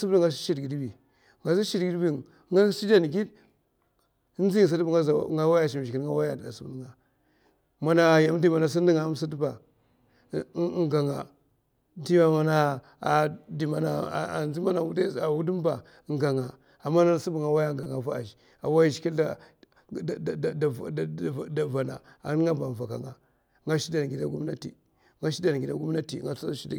bèka ngaza shidan gid, nga shidè gid bèka, n'dzi nga sata nga waya asum zhigilè, n'ganga tèn ndzi man a wuday sa, n'ga nga, zhigilè ba davana, a nènga ba avanga ngashidan gida a gomnati kinè tsina kèdè